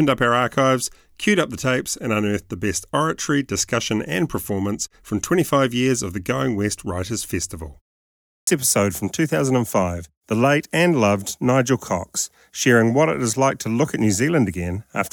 up our archives, queued up the tapes, and unearthed the best oratory, discussion, and performance from 25 years of the Going West Writers Festival. episode from 2005, the late and loved Nigel Cox sharing what it is like to look at New Zealand again after